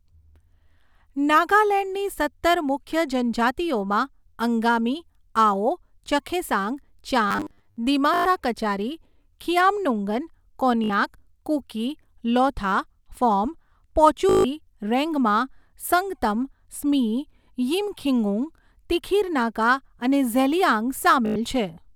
નાગાલેન્ડની સત્તર મુખ્ય જનજાતિઓમાં અંગામી, આઓ, ચખેસાંગ, ચાંગ, દિમાસા કચારી, ખિયામ્નુંગન, કોન્યાક, કુકી, લોથા, ફોમ, પોચુરી, રેંગમા, સંગતમ, સ્મી, યિમખિઉંગ, તિખિર નાગા અને ઝેલિયાંગ સામેલ છે.